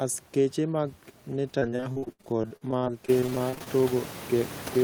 Askeche mag Netanyahu kod mag ker mar Togo